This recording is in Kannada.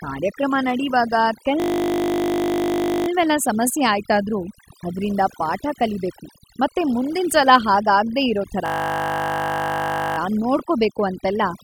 ಕಾರ್ಯಕ್ರಮ ನಡೀವಾಗ ಕೆಲ್ವೆಲ್ಲ ಸಮಸ್ಯೆ ಆಯ್ತಾದ್ರೂ, ಅದ್ರಿಂದ ಪಾಠ ಕಲಿಬೇಕು ಮತ್ತೆ ಮುಂದಿನ್ಸಲ ಹಾಗಾಗ್ದೇ ಇರೋ ಥರ ನೋಡ್ಕೊಬೇಕು ಅಂತೆಲ್ಲ